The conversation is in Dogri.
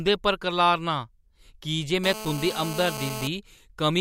पर करलाऽ ना आं की जे में तुंʼदी हमदर्दी दी कमी